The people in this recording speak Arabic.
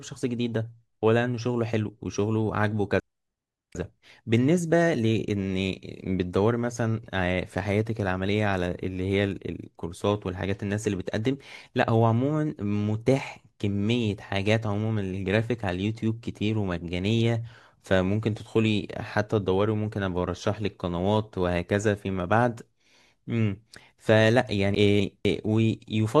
شخص جديد ده هو لقى ان شغله حلو وشغله عاجبه كذا بالنسبة لإن بتدوري مثلا آه، في حياتك العملية على اللي هي ال- الكورسات والحاجات الناس اللي بتقدم لا هو عموما متاح كمية حاجات عموما الجرافيك على اليوتيوب كتير ومجانية فممكن تدخلي حتى تدوري وممكن أبقى أرشح لك قنوات وهكذا فيما بعد امم فلا يعني إيه ويفضل